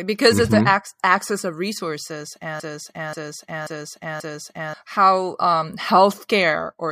because mm-hmm. the ac- access of resources and how um healthcare or